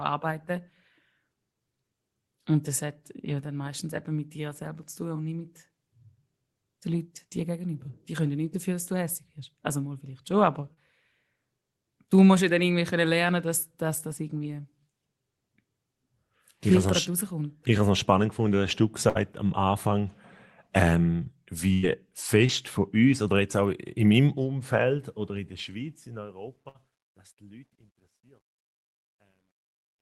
verarbeiten Und das hat ja dann meistens eben mit dir selber zu tun und nicht mit den Leuten dir gegenüber. Die können ja nichts dafür, dass du hässlich wirst. Also mal vielleicht schon, aber du musst ja dann irgendwie können lernen, dass, dass das irgendwie ich habe es noch spannend gefunden, hast du gesagt am Anfang, ähm, wie fest von uns oder jetzt auch in meinem Umfeld oder in der Schweiz, in Europa, dass die Leute interessiert. Ähm, wir haben es ja